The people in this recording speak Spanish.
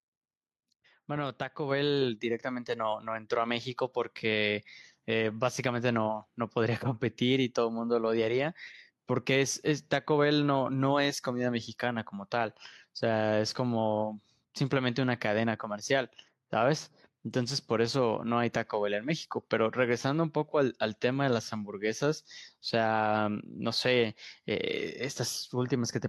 Bueno, Taco Bell directamente no, no entró a México porque eh, básicamente no, no podría competir y todo el mundo lo odiaría, porque es, es- Taco Bell no, no es comida mexicana como tal, o sea, es como simplemente una cadena comercial, ¿sabes? Entonces por eso no hay Taco Bell en México, pero regresando un poco al, al tema de las hamburguesas, o sea, no sé, eh, estas últimas que te